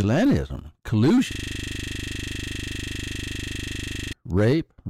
vigilantism, collusion, rape,